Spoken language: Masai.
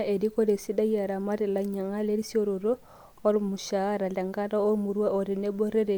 erikore sidai, aramat ilanyiangak terisoroto, olmusharaa lenkata emoruao o tenebo ireteni